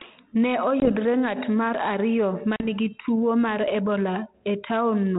Ne oyudre ng’at mar ariyo ma nigi tuwo mar Ebola e taonno